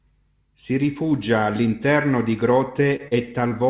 Si rifugia all'interno di grotte e